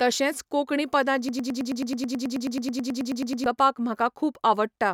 तशेंच कोंकणी पदां जीं आयकपाक म्हाका खूब आवडटा.